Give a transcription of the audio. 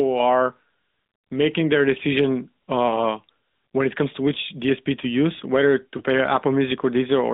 are making their decision uh, when it comes to which DSP to use, whether to pay Apple Music or Deezer or